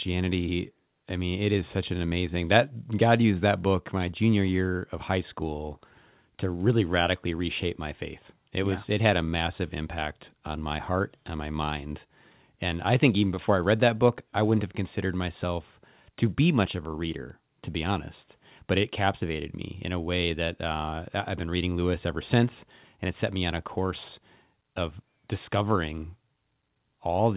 Christianity, I mean, it is such an amazing that God used that book my junior year of high school to really radically reshape my faith. It was yeah. it had a massive impact on my heart and my mind. And I think even before I read that book, I wouldn't have considered myself to be much of a reader to be honest. But it captivated me in a way that uh, I've been reading Lewis ever since, and it set me on a course of discovering all